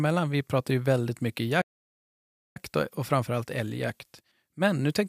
emellan, vi pratar ju väldigt mycket jakt och, och framförallt älgjakt. Men nu tänkte